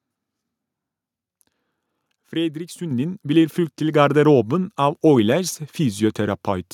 Fredrik Sundin blir fulgt til garderoben av Oilers' fysioterapeut.